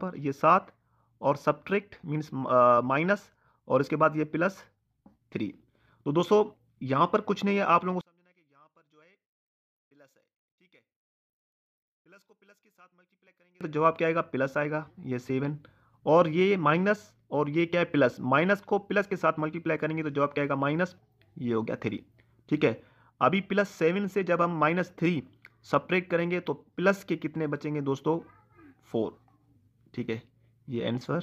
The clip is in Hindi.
पर ये सात और सब्ट्रैक्ट मीन्स माइनस और इसके बाद ये प्लस थ्री तो दोस्तों यहाँ पर कुछ नहीं है आप लोगों को समझना है कि यहाँ पर जो है प्लस है ठीक है प्लस को प्लस के साथ मल्टीप्लाई करेंगे तो जवाब क्या आएगा प्लस आएगा ये सेवन और ये माइनस और ये क्या है प्लस माइनस को प्लस के साथ मल्टीप्लाई करेंगे तो जवाब क्या आएगा माइनस ये हो गया थ्री ठीक है अभी प्लस सेवन से जब हम माइनस थ्री सपरेट करेंगे तो प्लस के कितने बचेंगे दोस्तों फोर ठीक है ये आंसर